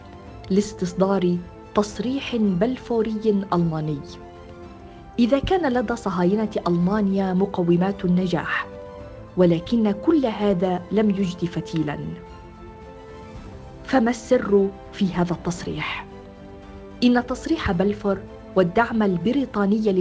لاستصدار تصريح بلفوري ألماني إذا كان لدى صهاينة ألمانيا مقومات النجاح ولكن كل هذا لم يجد فتيلا فما السر في هذا التصريح ان تصريح بلفور والدعم البريطاني